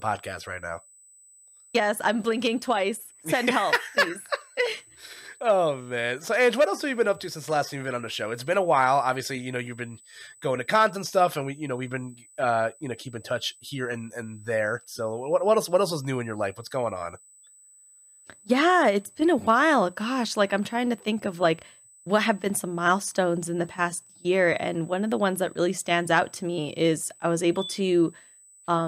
podcast right now. Yes, I'm blinking twice. Send help, please. oh man. So Annje, what else have you been up to since the last time you've been on the show? It's been a while. Obviously, you know, you've been going to cons and stuff, and we you know, we've been uh, you know, keeping touch here and, and there. So what what else what else is new in your life? What's going on? Yeah, it's been a while. Gosh, like I'm trying to think of like what have been some milestones in the past year. And one of the ones that really stands out to me is I was able to um,